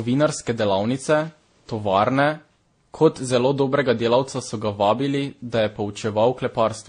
kovinarske delavnice, tovarne, kot zelo dobrega delavca so ga vabili, da je poučeval kleparstvo.